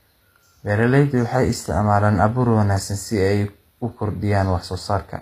Beeraleydu waxay isticmaalaan abuur wanaagsan si ay u kordhiyaan wax-soo-saarka.